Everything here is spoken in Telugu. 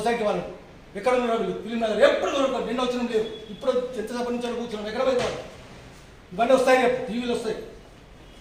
సొసైటీ వాళ్ళు ఎక్కడ ఉన్నారు ఫిలిం నగర్ ఎప్పుడు దొరకదు నిన్న వచ్చిన లేదు ఇప్పుడు ఎంతసేపటి నుంచి కూర్చున్నాం ఎక్కడ పోయి ఇవన్నీ వస్తాయి రేపు టీవీలు వస్తాయి